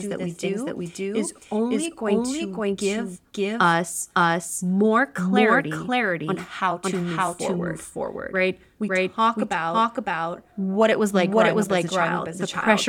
do the things that we do is only going to give us more clarity on how to move forward, right? We talk about what it was like growing up as a child,